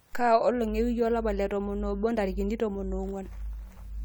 kaa olong' ewiki olapa letomon oobo intarikini tomon oong'uan